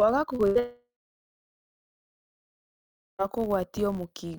Kwaga kũhũthira kũgwatio mũkingo.